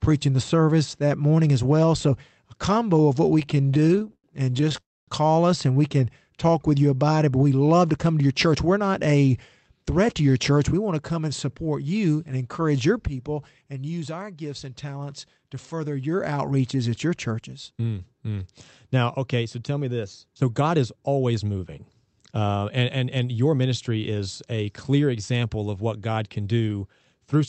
preaching the service that morning as well. So a combo of what we can do and just call us and we can talk with you about it. But we love to come to your church. We're not a threat to your church, we want to come and support you and encourage your people and use our gifts and talents to further your outreaches at your churches. Mm, mm Now, okay, so tell me this. So God is always moving. Uh, and, and, and your ministry is a clear example of what God can do through